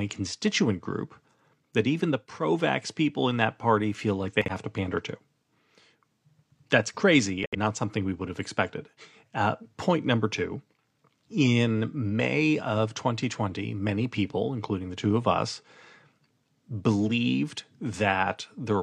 a constituent group that even the pro vax people in that party feel like they have to pander to. That's crazy and not something we would have expected. Uh, point number two in May of 2020, many people, including the two of us, believed that the